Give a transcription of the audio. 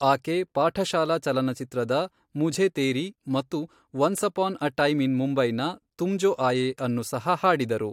ಆಕೆ ಪಾಠಶಾಲಾ ಚಲನಚಿತ್ರದ ಮುಝೇ ತೇರೀ ಮತ್ತು once upon a time in ಮುಂಬೈನ ತುಮ್ ಜೋ ಆಯೇ ಅನ್ನು ಸಹ ಹಾಡಿದರು.